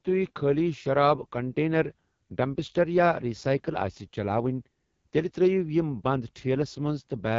تُۅہہِ خٲلی شراب container dumpster یا رٕسایکل آسہِ چلاوٕنۍ تیٚلہِ ترٲوِو یِم بند ٹھیلس منٛز تہٕ بیگ